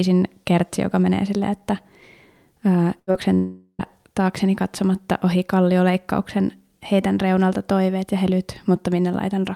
biisin kertsi, joka menee silleen, että öö, juoksen taakseni katsomatta ohi kallioleikkauksen, heitän reunalta toiveet ja helyt, mutta minne laitan